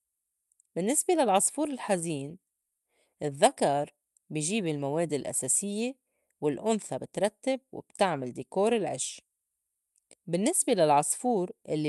بالنّسبة للعصفور الحزين الذّكر بي جيب المواد الأساسيّة والأُنثى بترتّب وبتعمل ديكور العِش، بالنّسبة للعصفور الّي